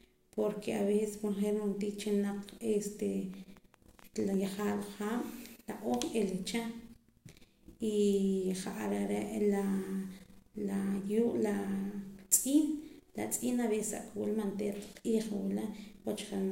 porke avece je' ro'ntii chilnaq este la yajaalwa haab' la ooj n'ila cha y ja'ar are' la tz'iin ab'ees aka wula man onteera ta q'iij wula wach janaj